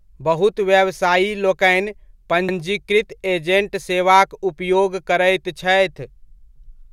बहुत व्यवसायीलोकनि पंजीकृत एजेण्ट सेवाक उपयोग करैत छथि।